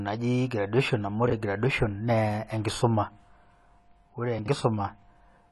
naji graduation amu ore garduation naa enkisuma ore enkisuma